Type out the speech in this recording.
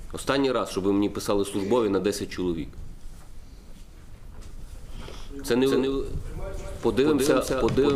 Останній раз, щоб ви мені писали службові на 10 чоловік. Це не подивимося, подивимося,